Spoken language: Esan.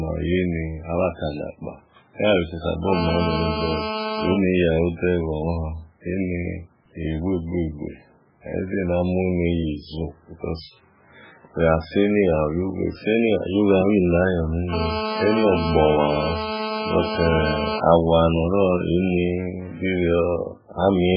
atalakpa eyante sabo malen mhin but eni yallo daghomhan eni wegbegbe oleghie enamue yan yizoo because uwegha selele wan egbomanwa but awa noror